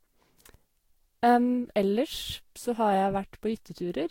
Ellers p så har jeg vært på hytteturer